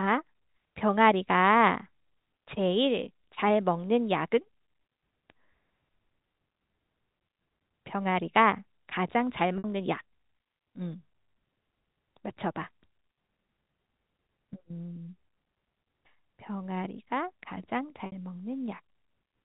자, 병아리가 제일 잘 먹는 약은? 병아리가 가장 잘 먹는 약. 음, 맞춰봐. 음, 병아리가 가장 잘 먹는 약.